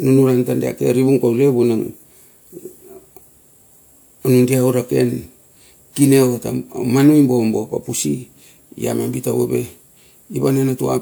nunuran tar dia ke arivung kaule vunang, anudia ura ken kine ot. O manu i mombo a pusi iamambit avove, ivanan atua